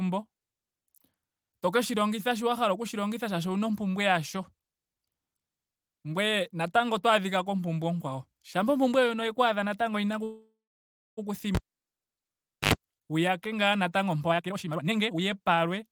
to keshi longitha sho wa hala oku shi longitha shaashi owuna ompumbwe yasho. Ngweye natango oto adhika kompumbwe onkwawo. shampa ompumbwe ndjono yeku adha natango oyina oku ku thiminika wu yake ngaa natango mpa wa yakele oshimaliwa nenge wuye palwe